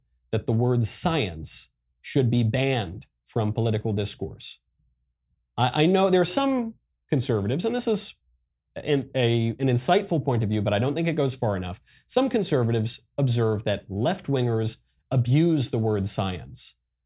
that the word science should be banned from political discourse. I, I know there are some conservatives, and this is an, a, an insightful point of view, but I don't think it goes far enough. Some conservatives observe that left wingers abuse the word science.